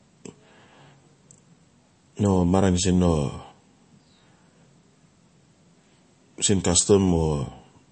no marang siin no siin custom o